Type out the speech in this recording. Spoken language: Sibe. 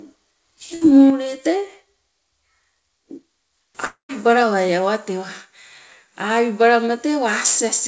eng muule tee awibalawai awatewa, awibalama tee waasi asing